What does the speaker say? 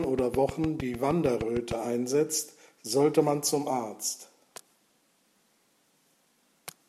oder Wochen die Wanderröte einsetzt, sollte man zum Arzt.